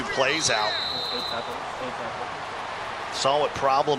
plays out. Saw what Problem